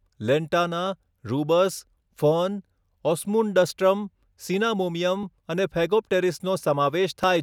Lantana, Rubus, fern, Osmundastrum cinnamomeum અને ફેગોપ્ટેરિસનો સમાવેશ થાય